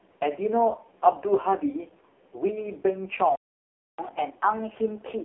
Eddino Abdul Hadi Wee Beng Chong and Ang Hin Kee